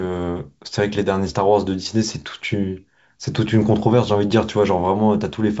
que c'est vrai que les derniers Star Wars de Disney, c'est toute une, c'est toute une controverse, j'ai envie de dire, tu vois, genre vraiment, t'as tous les fans